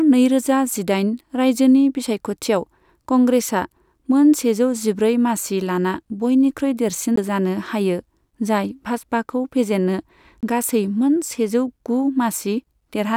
नैरोजा जिदाइन, राज्योनि बिसायख'थियाव, कंग्रेसआ मोन सेजौ जिब्रै मासि लाना बयनिख्रुइ देरसिन जानो हायो, जाय भाजपाखौ फेजेनो गासै मोन सेजौ गु मासि देरहानो